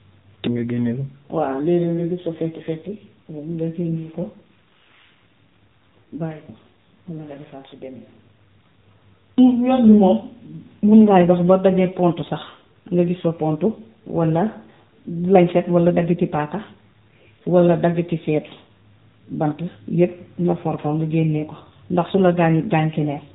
Waaw léegi dangay gis foofu fett-fett yi, nga génnee ko, bàyyi ko walla nga defaat ci beneen. Pour yoon bi moom, mun ngaa dox ba dajeek pont sax, nga gis fa pont walla lañset walla dagiti paaka walla dagiti seetu, bant yépp nga for ko nga génne ko ndax su la gaañut gaañ keneen.